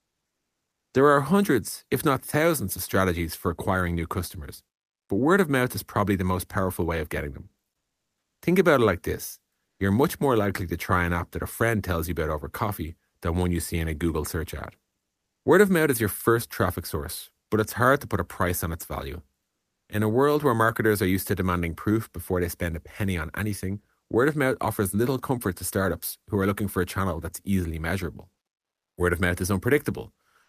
There are hundreds, if not thousands, of strategies for acquiring new customers, but word of mouth is probably the most powerful way of getting them. Think about it like this you're much more likely to try an app that a friend tells you about over coffee than one you see in a Google search ad. Word of mouth is your first traffic source, but it's hard to put a price on its value. In a world where marketers are used to demanding proof before they spend a penny on anything, word of mouth offers little comfort to startups who are looking for a channel that's easily measurable. Word of mouth is unpredictable,